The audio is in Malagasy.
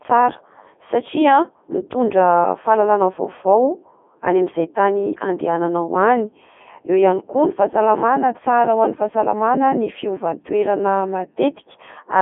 tsara. Satria mitondra fahalalana vaovao any amin'izay tany andehananao any. Eo ihany koa ny fahasalamana, tsara ho an'ny fahasalamana ny fiovan-toerana matetika.